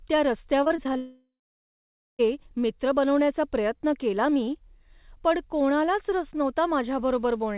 त्या रस्त्यावर झालेल्या मित्र बनवण्याचा प्रयत्न केला मी, पण कोणालाच रस नव्हता माझ्याबरोबर बोलण्यात.